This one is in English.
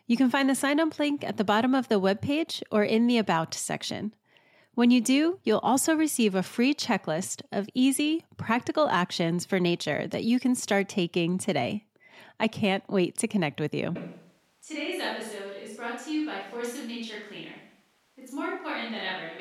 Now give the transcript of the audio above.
You can find the sign up link at the bottom of the webpage or in the About section. When you do, you'll also receive a free checklist of easy, practical actions for nature that you can start taking today. I can't wait to connect with you. Today's episode is brought to you by Force of Nature Cleaner. It's more important than ever to